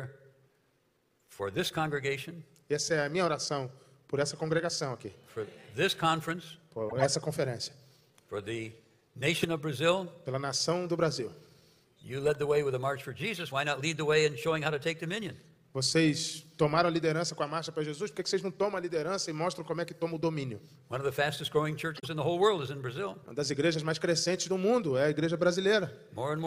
for this congregation. Essa é a minha oração por essa congregação aqui. For this conference. Por essa conferência. For the nation of Brazil. Pela nação do Brasil. You led the way with a March for Jesus. Why not lead the way in showing how to take dominion? Vocês tomaram a liderança com a marcha para Jesus, por que vocês não tomam a liderança e mostram como é que toma o domínio? Uma das igrejas mais crescentes do mundo é a igreja brasileira. More and